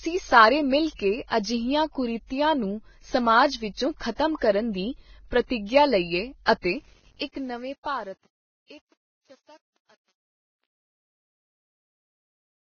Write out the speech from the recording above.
ਅਸੀਂ ਸਾਰੇ ਮਿਲ ਕੇ ਅਜਿਹੀਆਂ ਕੁਰੀਤੀਆਂ ਨੂੰ ਸਮਾਜ ਵਿੱਚੋਂ ਖ਼ਤਮ ਕਰਨ ਦੀ ਪ੍ਰਤਿੱਗਿਆ ਲਈਏ ਅਤੇ ਇੱਕ ਨਵੇਂ ਭਾਰਤ, ਇੱਕ ਸਸ਼ਕਤ ਅਤੇ ਸਮਰੱਥ ਭਾਰਤ ਦਾ ਨਿਰਮਾਣ ਕਰੀਏ।